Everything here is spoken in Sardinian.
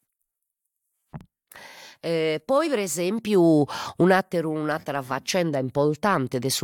e poi pre esempiu un'atteru un'attera faccenda importante de su